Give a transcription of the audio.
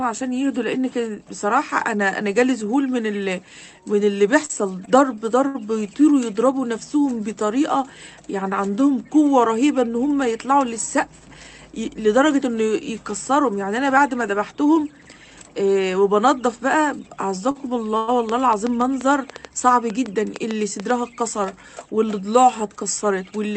عشان يهدوا لان كان بصراحه انا انا جالي ذهول من اللي من اللي بيحصل ضرب ضرب يطيروا يضربوا نفسهم بطريقه يعني عندهم قوه رهيبه ان هم يطلعوا للسقف لدرجه انه يكسرهم يعني انا بعد ما ذبحتهم إيه، وبنضف بقى عزكم الله والله العظيم منظر صعب جدا اللي صدرها اتكسر واللي ضلوعها اتكسرت واللي